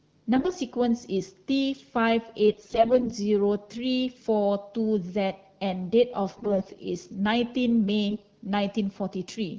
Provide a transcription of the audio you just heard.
number sequence is T five eight seven zero three four two Z and date of birth is nineteen May nineteen forty three